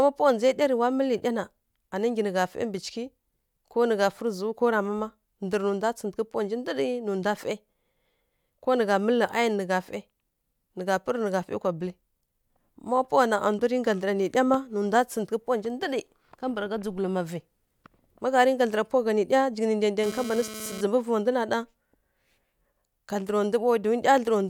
ma pawa ndza ɗya rǝ wa mǝlǝ ɗya na anɨ nggyi nǝ gha fai mbǝ cighǝ ko nǝ gha fǝrǝ zǝw ko rama ma, ndǝrǝ nǝ ndwa tsǝghǝghǝ pawa nji ndǝrǝ nǝ ndwa fai ko nǝ gha mǝlǝ ayon rǝ nǝ gha fai ko nǝ gha fai kwa ɓǝlǝ. Má pawa na a ndwi dinga dlǝra nǝ ɗya ma nǝ ndwa tsǝghǝghǝ pawa nji ndǝɗǝ kambǝragha dzǝghuluma vǝ. Má rinka dlǝra pawa gha nǝ ɗya jighǝni ndaindaingǝ ka mban sǝghǝ dzǝmbǝ vondwi na ɗa, ka dlǝra ndu ɓaw don ɗya dlǝw ndu